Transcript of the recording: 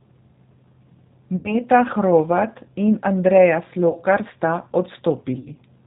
Meta Hrovat in Andreja Slokar sta odstopili.